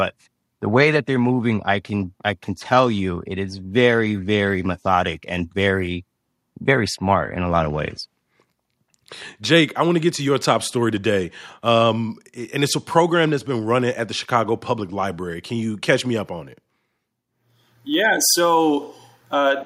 But the way that they're moving, I can I can tell you it is very, very methodic and very, very smart in a lot of ways. Jake, I want to get to your top story today, um, and it's a program that's been running at the Chicago Public Library. Can you catch me up on it? Yeah, so uh,